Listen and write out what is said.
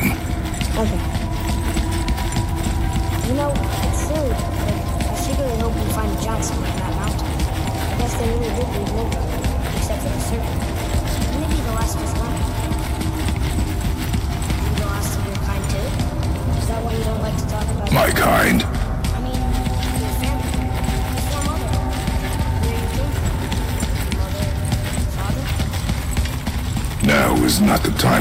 Okay. that mountain. I guess they really did leave no except for the serpent. Maybe the last was You the last of your kind too? Is that why you don't like to talk about My kind? Now is not the time